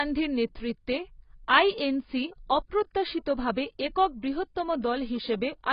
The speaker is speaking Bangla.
গান্ধীর নেতৃত্বে আইএনসি অপ্রত্যাশিতভাবে একক বৃহত্তম দল হিসেবে